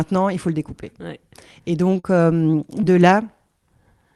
maintenant, il faut le découper. Et donc, euh, de là,